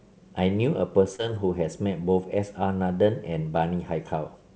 I knew a person who has met both S R Nathan and Bani Haykal